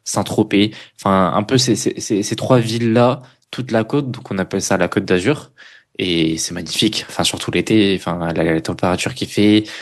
Saint-Tropez, enfin, un peu ces, ces, ces- ces trois villes-là, toute la côte, donc on appelle ça la Côte d'Azur, et c'est magnifique, enfin, surtout l'été, enfin, la, la température qui fait,